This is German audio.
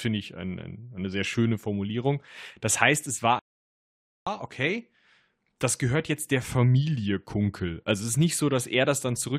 finde ich ein, ein, eine sehr schöne Formulierung. Das heißt, es war klar, okay, das gehört jetzt der Familie Kunkel. Also es ist nicht so, dass er das dann